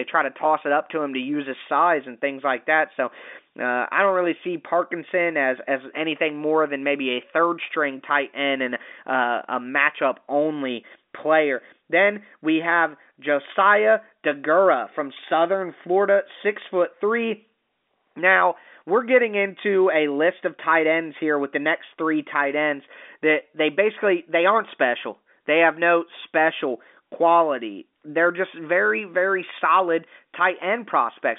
try to toss it up to him to use his size and things like that. So uh, I don't really see Parkinson as as anything more than maybe a third string tight end and uh, a matchup only player. Then we have Josiah Deguara from Southern Florida, six foot three. Now, we're getting into a list of tight ends here with the next three tight ends that they basically they aren't special. They have no special quality. They're just very, very solid tight end prospects.